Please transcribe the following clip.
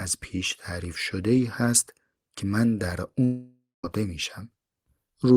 از پیش تعریف شده ای هست که من در اون نهاده میشم